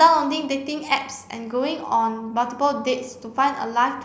downloading dating apps and going on multiple dates to find a life